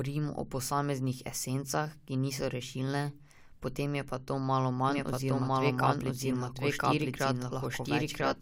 govorimo o posameznih esencah, ki niso rešilne, potem je pa to malo manj oziroma dve kapljici in lahko štirikrat, lahko večkrat